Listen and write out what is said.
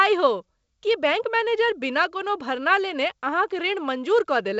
हो! की bank manager बिना कोनो भरना लेने अहाँक ऋण मँजूर कऽ